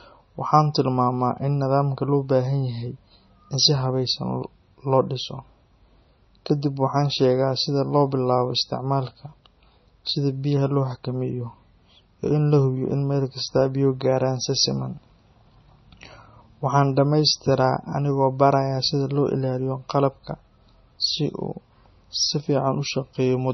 Waxaan tilmaamaa in nidaamka loo baahan yahay in si habeysan loo dhiso. Kadib waxaan u sheegaa sida loo bilaabo isticmaalka, sida biyaha loo xakameeyo, iyo in la hubiyo in meel kasta biyo gaaraan si siman. Waxaan dhameystiraa anigoo baraya sida loo ilaaliyo qalabka si uu si fiican u shaqeeyo muddo